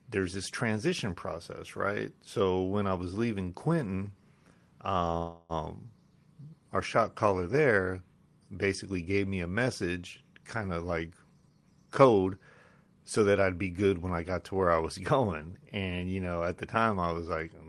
there's this transition process, right? So when I was leaving Quentin, um, our shot caller there basically gave me a message, kind of like code, so that I'd be good when I got to where I was going. And, you know, at the time I was like,